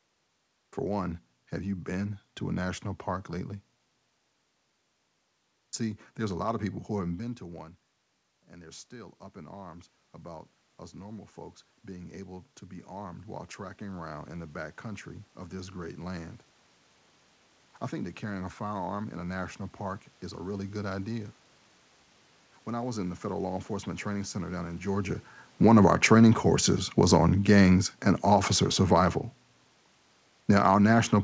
For one, have you been to a national park lately? See, there's a lot of people who haven't been to one, and they're still up in arms about us normal folks being able to be armed while tracking around in the back country of this great land. I think that carrying a firearm in a national park is a really good idea. When I was in the Federal Law Enforcement Training Center down in Georgia, one of our training courses was on gangs and officer survival. Now, our national